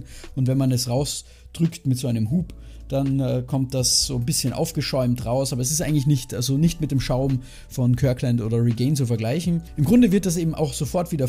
und wenn man es rausdrückt mit so einem Hub, dann äh, kommt das so ein bisschen aufgeschäumt raus, aber es ist eigentlich nicht, also nicht mit dem Schaum von Kirkland oder Regain zu vergleichen. Im Grunde wird das eben auch sofort wieder